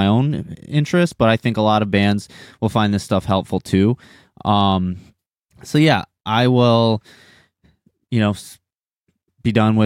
own interest, but I think a lot of bands will find this stuff helpful too. Um, so yeah, I will, you know, be done